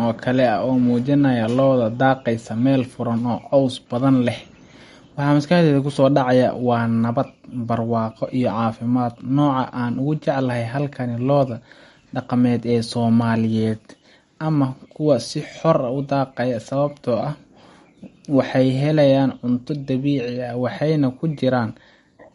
oo kale ah oo muujinaya lo’ daaqaysa meel furan oo caws badan leh, waxa maskaxdayda kusoo dhacaya nabad, barwaaqo, iyo caafimaad. Nooca aan ugu jecelahay halkan waa lo’da dhaqameed ee Soomaaliyeed ama kuwa si xor ah u daaqaya, sababtoo ah waxay helayaan cunto dabiici ah, waxayna ku jiraan